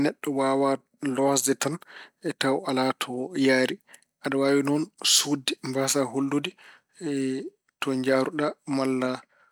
neɗɗo waawaa loosde tan tawa alaa to yahri. Aɗa waawi noon suuɗde, mbaasaa hollude to njahruɗa malla